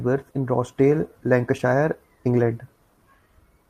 weavers in Rochdale, Lancashire, England.